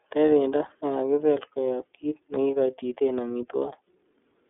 teeb bendo nikanibeel koyob kiit negigoititen amitwogik